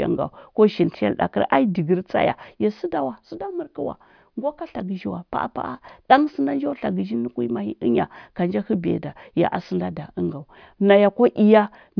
janga wa. Ko shili shandə ɗa kər ai digər tsa ya, sə da wa, sə da mər kə wa. Ngwa ka tla gəzhi wa, pa apa a. Ɗang sənda njo tla gəzhi nə nə ku imahi i ənya, ga nja həbiya nda, ya a sənda da ənda wa. Naya kwa i ya